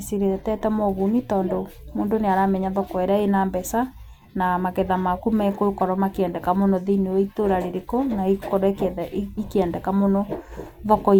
ciretete moguni tondũ mũndũ nĩ aramenya thoko ĩrĩa ĩna mbeca na maketha maku megũkorwo makĩendeka mũno thĩiniĩ wa itũra rĩrĩkũ na igũkotrwo ikĩendeka mũno thoko-inĩ